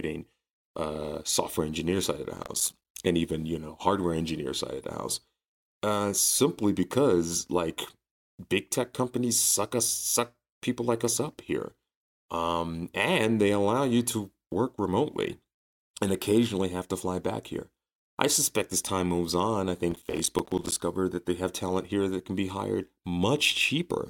uh, software engineer side of the house, and even, you know, hardware engineer side of the house uh, simply because like big tech companies suck us suck people like us up here, um, and they allow you to work remotely, and occasionally have to fly back here. I suspect as time moves on, I think Facebook will discover that they have talent here that can be hired much cheaper